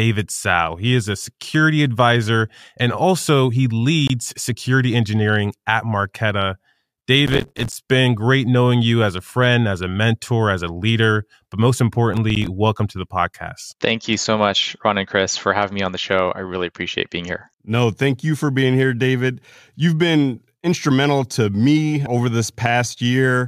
David Sow. He is a security advisor and also he leads security engineering at Marqeta. David, it's been great knowing you as a friend, as a mentor, as a leader, but most importantly, welcome to the podcast. Thank you so much, Ron and Chris, for having me on the show. I really appreciate being here. No, thank you for being here, David. You've been instrumental to me over this past year,